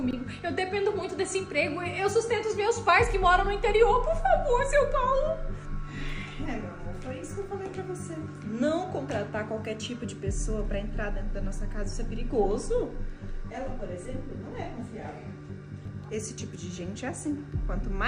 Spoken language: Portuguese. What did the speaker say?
comigo. Eu dependo muito desse emprego, eu sustento os meus pais que moram no interior. Por favor, seu Paulo! É, meu amor, foi isso que eu falei pra você. Não contratar qualquer tipo de pessoa pra entrar dentro da nossa casa, isso é perigoso. Ela, por exemplo, não é confiável. Esse tipo de gente é assim. Quanto mais